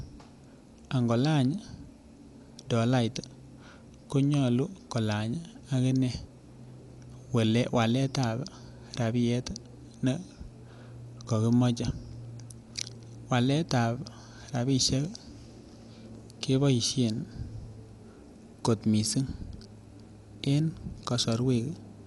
angolany dolait konyolu kolany akine waletab rabiet ne kakimochei waletab rabishek keboishen kot mising' eng' kasorwek